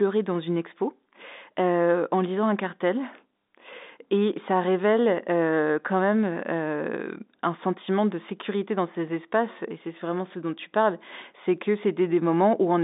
pleurer dans une expo en lisant un cartel. Et ça révèle euh, quand même euh, un sentiment de sécurité dans ces espaces, et c'est vraiment ce dont tu parles, c'est que c'était des moments où en